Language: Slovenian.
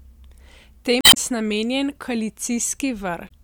Temu namenjen koalicijski vrh.